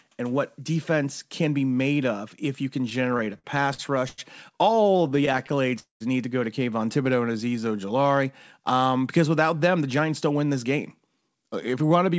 and what defense can be made of if you can generate a pass rush. All the accolades need to go to Kayvon Thibodeaux and Azeez Ojulari um, because without them, the Giants don't win this game. Uh, if we want to be